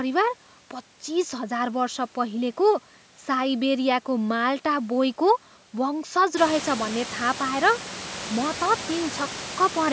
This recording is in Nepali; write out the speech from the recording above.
परिवार पच्चिस हजार वर्ष पहिलेको साइबेरियाको माल्टा बोईको वंशज रहेछ भन्ने थाहा पाएर म त तिनछक्क परेँ।